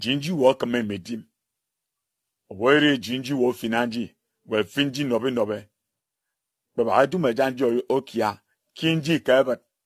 eji nji wae okime medim wae ere eji nji na efina ndi wae fin ji nobe nobe kpe baga njume eja njia okier ki nji ke ebid